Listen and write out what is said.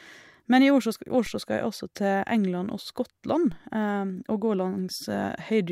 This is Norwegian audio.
Men i år så sk år så skal jeg også til England og Skottland og gå langs